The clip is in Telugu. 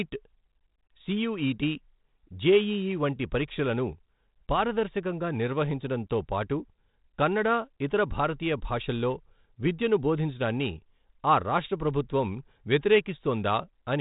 నీట్, సీయూఈటీ, జేఈఈ వంటి పరీక్షలను పారదర్శకంగా నిర్వహించడంతో పాటు కన్నడ, ఇతర భారతీయ భాషల్లో విద్యను బోధించడాన్ని ఆ రాష్ట్ర ప్రభుత్వం వ్యతిరేకిస్తోందా